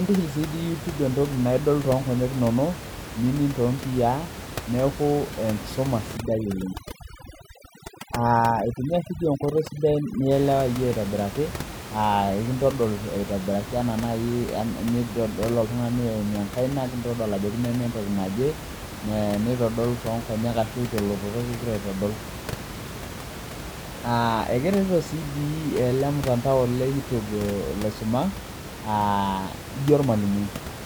Ekintiship sii YouTube entoki naidol toonkonyek inono ninig' toonkiyaa neeku enkisuma sidai oleng Eitumia sii enkoitoi sidai nielewayie aitobiraki aa ekintodol ena nai nitodol oltung'ani eimu enkaina nikintodol ajo nena entoki naje neitodol toonkonyek ashu telototo kigira aitodol Ekeretito taa sii doi ele mutandao le YouTube ilaisumak aa ijo ormwalimui